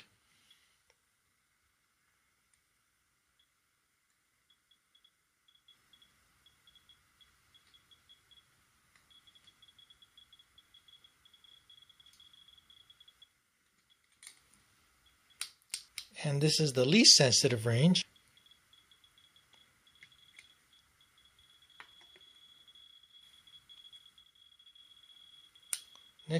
and this is the least sensitive range.